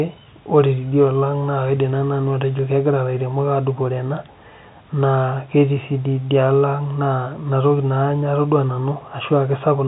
kaidim atejo egira lairemok adupore ena naa ketii si idialo aang na inatoki ataduo ajo kesapuk